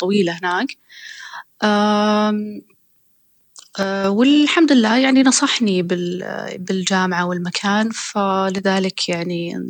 طويلة هناك أم أه والحمد لله يعني نصحني بالجامعة والمكان فلذلك يعني